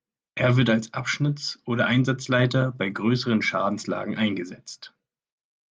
Er wird als Abschnitts- oder Einsatzleiter bei größeren Schadenslagen eingesetzt.